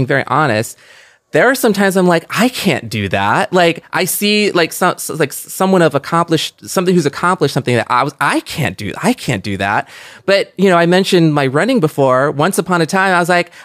very honest there are sometimes I'm like, I can't do that. Like I see like some like someone of accomplished something who's accomplished something that I was I can't do I can't do that. But you know, I mentioned my running before. Once upon a time, I was like,